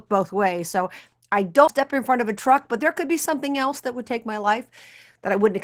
both ways. So I don't step in front of a truck, but there could be something else that would take my life that I wouldn't